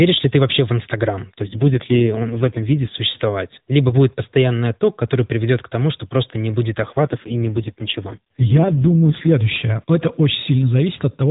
Веришь ли ты вообще в Инстаграм? То есть будет ли он в этом виде существовать? Либо будет постоянный отток, который приведет к тому, что просто не будет охватов и не будет ничего? Я думаю следующее. Это очень сильно зависит от того,